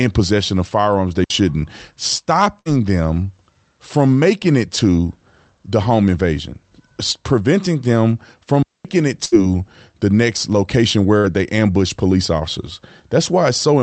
in possession of firearms they shouldn't, stopping them from making it to the home invasion, preventing them from making it to the next location where they ambush police officers. That's why it's so